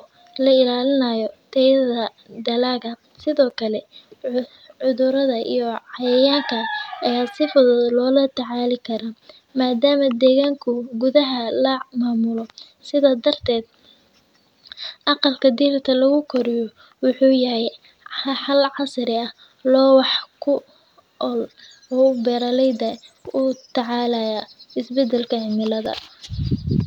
la ilalinayo tayada dalka side okle curudada iyo cayayanka aya si fudud loo tacalikara, madama daganku gudaha laa mamuloh side dartad, aqalka dirta lagu goriyo wuxu yahay hal casariyah lowax lagu baro baralayda ku tacalaya si badalka cilimada.